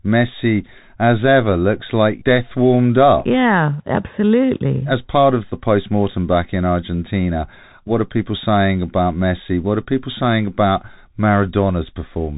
Messi as ever, looks like death warmed up. Yeah, absolutely. As part of the post mortem back in Argentina, what are people saying about Messi? What are people saying about Maradona's performance,